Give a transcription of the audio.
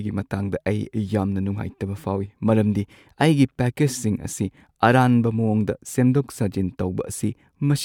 ꯃꯇꯥꯡꯗ ꯑꯩ ꯌꯥꯝꯅ ꯅꯨꯡꯉꯥꯏꯇꯕ ꯐꯥꯎꯏ, ꯃꯔꯝꯗꯤ ꯑꯩꯒꯤ ꯄꯦꯀꯦꯖꯁꯤꯡ ꯑꯁꯤ ꯑꯔꯥꯟꯕ ꯃꯑꯣꯡꯗ ꯁꯦꯝꯗꯣꯛ-ꯁꯥꯖꯤꯟ ꯇꯧꯕ ꯑꯁꯤ